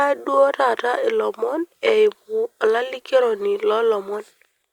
duo taa ilomon iyimo olalikioroni loolomon